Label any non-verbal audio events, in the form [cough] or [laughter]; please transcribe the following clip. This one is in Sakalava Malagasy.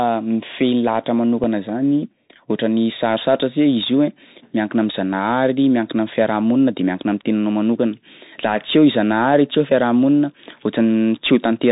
mifehy ny lahatra manokana zany [noise] ohatrany sarosarotra satria izy io ein miankina am'Zanahary, miankina am'fiarahamonina, de miankina am'tenanao manokana, laha tsy eo i Zanahary, tsy eo fiarahamonina ohatrany tsy ho tanteraky